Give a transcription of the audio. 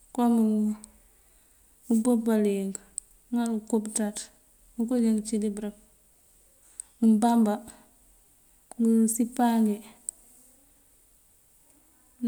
kom: umpёёpaliink, ŋal ukopёţaţ ngokáajá ngёnciiná di bёrёk, mpámbá mёёsiipani,